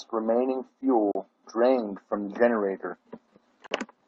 remaining fuel drained from the generator.